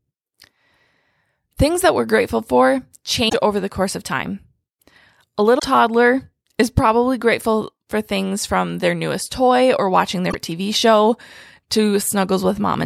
Things that we're grateful for change over the course of time. A little toddler is probably grateful for things from their newest toy or watching their TV show to snuggles with mom